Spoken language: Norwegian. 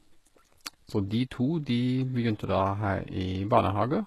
Så de to, de begynte da her i barnehage.